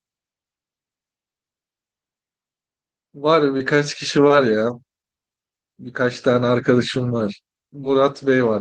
Var ya birkaç kişi var ya. Birkaç tane arkadaşım var. Murat Bey var